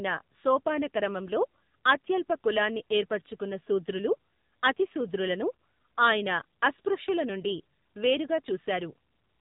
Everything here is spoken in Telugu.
సోపాన క్రమంలో అత్యల్ప కులాన్ని ఏర్పరుచుకున్న శూద్రులు, అతిశూద్రులను ఆయన అస్పృశ్యుల నుండి వేరుగా చూశారు.